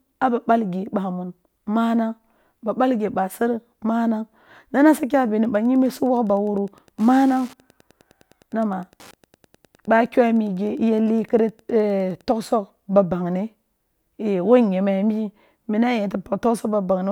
a ba bal ge ba mun manang. Ba balge basereng manang, na na si kya bini ba yimbi si wongh ba wuru manang, na ma ba kyo a migye i ya li kere etokhsog ba bang nee wo nyeme a mi mini a yete pakh togsog ba bangu